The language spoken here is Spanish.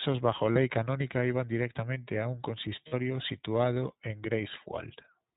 casos bajo ley canónica iban directamente a un consistorio situado en Greifswald.